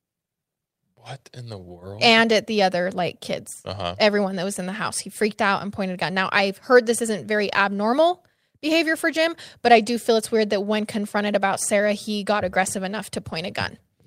What in the world? And at the other like kids, uh-huh. everyone that was in the house, he freaked out and pointed a gun. Now I've heard this isn't very abnormal behavior for Jim, but I do feel it's weird that when confronted about Sarah, he got aggressive enough to point a gun.